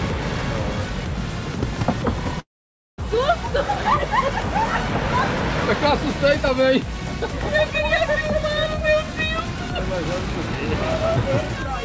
É que eu assustei também. Eu queria ver, mano, meu Deus.